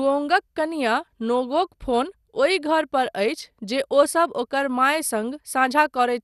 लुओंगक कनियाँ, नोगोक फोन, ओहि घर पर अछि जे ओसब ओकर माय सङ्ग साझा करैत